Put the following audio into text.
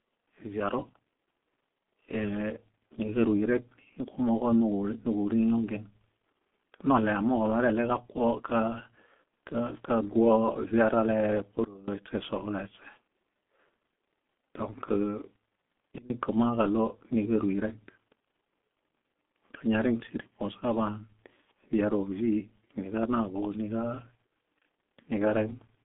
viaro ee- níġaruy rek kumooġo níġuriongen. Noɭẽ amooġo mareɭeġakuo ka- ka- kaguoviarale pur eśesohulaeśe. Dõk ínikamãġaɭo níġaruy rek. Kañareŋ síripuõs kaḃaan, víarovii níġanawo niġareŋ,